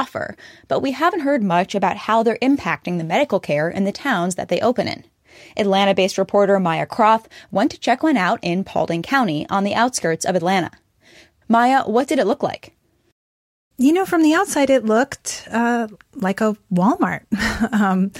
offer, but we haven't heard much about how they're impacting the medical care in the towns that they open in. Atlanta based reporter Maya Croft went to check one out in Paulding County on the outskirts of Atlanta. Maya, what did it look like? you know, from the outside, it looked uh, like a Walmart. um,